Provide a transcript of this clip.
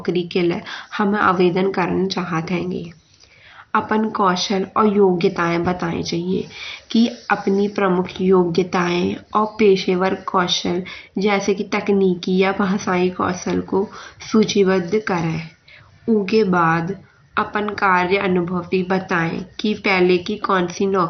नौकरी के लाने हामे आवेदन करन चाहत हेंगें। आपन कौशल और योग्यताएं बताए चाहिए। कि अपनी प्रमुख योग्यताएं और पेशेवर कौशल जैसे कि तकनीकी या भाषायी कौशल को सूचीबद्ध करें। उके बाद आपन कार्य अनुभव भी बताए कि पहले की कौनसी